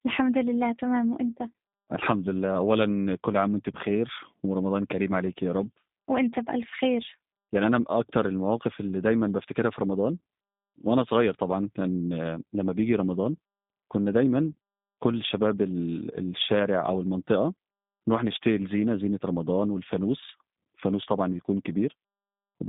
الحمد لله تمام وانت؟ الحمد لله اولا كل عام وانت بخير ورمضان كريم عليك يا رب وانت بالف خير يعني انا اكتر المواقف اللي دايما بفتكرها في رمضان وانا صغير طبعا كان آه، لما بيجي رمضان كنا دايما كل شباب الشارع او المنطقه نروح نشتري الزينه زينه رمضان والفانوس الفانوس طبعا بيكون كبير